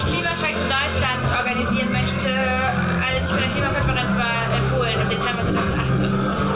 ich Klimastreiks in Deutschland organisieren möchte, als ich bei der Klimakonferenz war in Polen im Dezember 2018 und